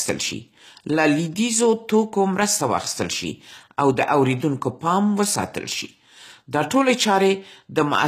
واخیستل شي، له لیدیزو توکو مرسته واخیستل شي، او د اورېدونکو پام وساتل شي. دا ټولې چارې د